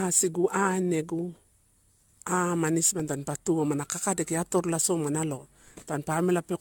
asigu, anegu, aamani isimani tamanipa tu amana kakadeke ia atoro lasoma nalo tamanipa amela